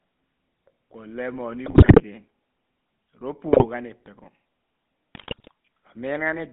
kuo lo buniin opoghan oman omariam